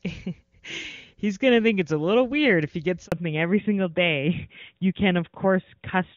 he's going to think it's a little weird if you get something every single day. You can, of course,